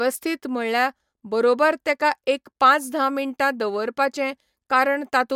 वेवस्थित मळ्ळ्या बरोबर तेका एक पांच धा मिण्टां दवरपाचें कारण तातूंत